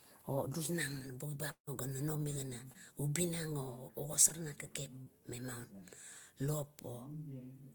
odusnang bo kibap nuo, ga nunuo migana, ubi nang gaogosarnang kekep me maur lop ga.